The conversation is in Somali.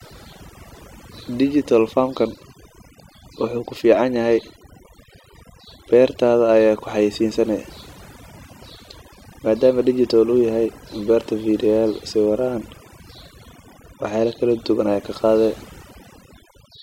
Digital farm kan wuxuu ku fiicanyahay beertaada ayaa ku xayaysiinsanay. maadama digital u yahay beerta fiidiyay sawiraan, waxay lekala duwan ay ka qaaday